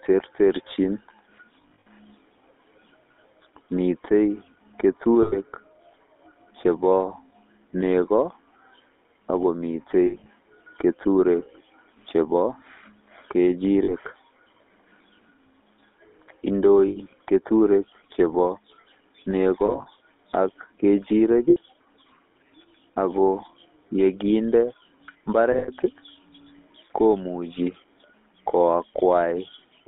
cheterterchin. Mitei keturek chebo nego akomite keturek chebo kechiirek. Indoi keturek chebo nego ak kechirek ako yekinde mbaret komuchi koakwai